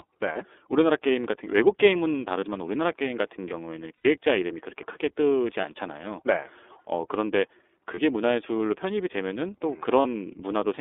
네. 우리나라 게임 같은 외국 게임은 다르지만 우리나라 게임 같은 경우에는 기획자 이름이 그렇게 크게 뜨지 않잖아요. 네. 어 그런데 그게 문화예술로 편입이 되면은 또 음. 그런 문화도